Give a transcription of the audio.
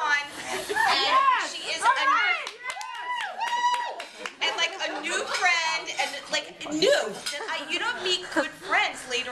fun and yes! she is right! a, and like a new friend and like new. I, you don't meet good friends later